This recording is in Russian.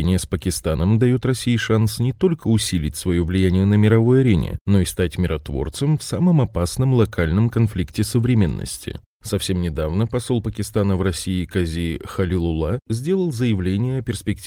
с Пакистаном дает России шанс не только усилить свое влияние на мировой арене, но и стать миротворцем в самом опасном локальном конфликте современности. Совсем недавно посол Пакистана в России Кази Халилула сделал заявление о перспективах